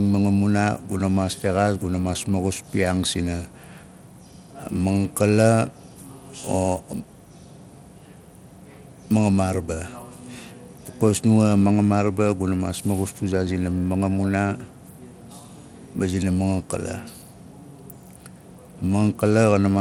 mongamaaraba guna maas maxus puzaa zina mu mongamunaa ma zina mangakala. A manga kala xana